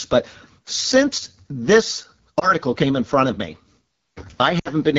but since this article came in front of me, I haven't been